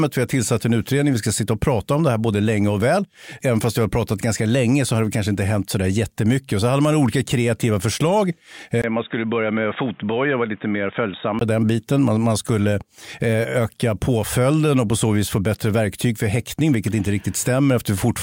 Vi har tillsatt en utredning. Vi ska sitta och prata om det här både länge och väl. Även fast vi har pratat ganska länge så har det kanske inte hänt så där jättemycket. Och så hade man olika kreativa förslag. Eh, man skulle börja med fot fotboja. Jag var lite mer följsam med den biten. Man, man skulle eh, öka påföljden och på så vis få bättre verktyg för häktning, vilket inte riktigt stämmer eftersom vi fortfarande